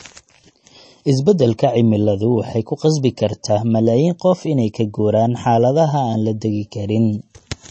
Isbeddelka cimiladu waxay ku qasbi kartaa malaayiin qof inay ka guuraan xaaladaha aan la degi karin.